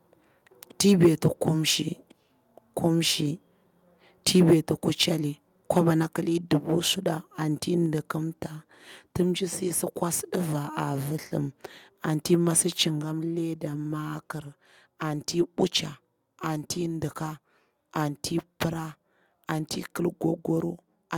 ti baiti kumshi, kumshi, tiy badi kucheli, kwaba na kili dubu suɗa anti dilamta anti ti mji sisi kwasi ɗiva a vithim anti mas digum leade makir anti butcha anti ndika anti pea, anti kil gogoro